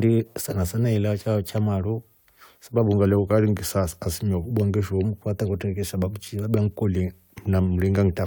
Ngikundi sana sana ilya chao cha maru kwasababu ngalya ukari sa asilimia kubwa ngesho omkwa hata ngeeshi sababu nchi labda ngikole na mringa